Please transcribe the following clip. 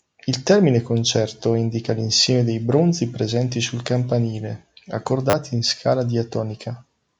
Il termine concerto indica l'insieme dei bronzi presenti sul campanile, accordati in scala diatonica.